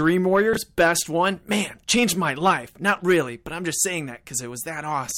Dream Warriors, best one. Man, changed my life. Not really, but I'm just saying that because it was that awesome.